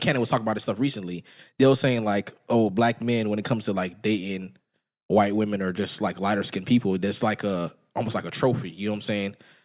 Cannon was talking about this stuff recently. They were saying like, oh, black men when it comes to like dating white women or just like lighter skinned people, that's like a almost like a trophy. You know what I'm saying?